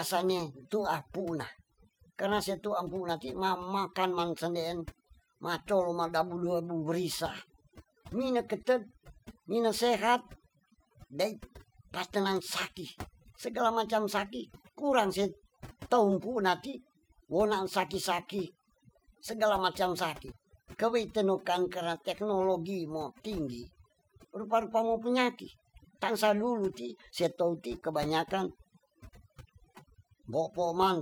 iyai tua puna karna se tuang puna ti mamakan man sendeen ma colo ma dabu duabu brisa mine ketet mine sehat dei patenan saki segala macam saki kurang se toum pu nati wo naan saki saki segala macam saki keweite nokan kera teknologi mo tinggi rupa rupa mo penyaki tansa dulu ti sia tou ti kebanyakan mbo pomang